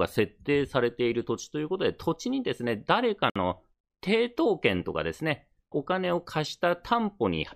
が設定されている土地ということで、土地にですね、誰かの抵当権とかですね、お金を貸した担保に